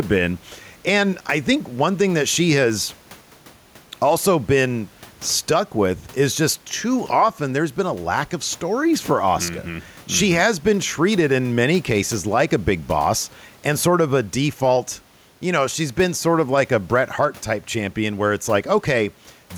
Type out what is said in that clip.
have been. And I think one thing that she has also been stuck with is just too often there's been a lack of stories for Asuka. Mm-hmm. She mm-hmm. has been treated in many cases like a big boss and sort of a default, you know, she's been sort of like a Bret Hart type champion where it's like, okay,